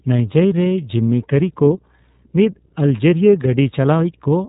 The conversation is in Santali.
ᱱᱟᱭᱡᱟᱭ ᱨᱮ, ᱡᱤᱢᱢᱤᱠᱟᱹᱨᱤ ᱠᱚ ᱢᱤᱫ ᱟᱞᱡᱤᱨᱤᱭᱚ ᱜᱟᱹᱰᱤ ᱪᱟᱞᱟᱣ ᱤᱡ ᱠᱚ